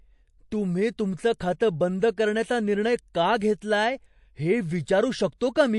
तुम्ही तुमचं खातं बंद करण्याचा निर्णय का घेतलाय हे विचारू शकतो का